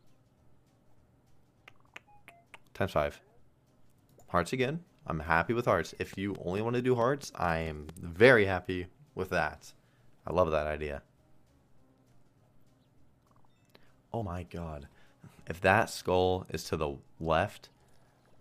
times five. Hearts again. I'm happy with hearts. If you only want to do hearts, I am very happy with that. I love that idea. Oh my god. If that skull is to the left,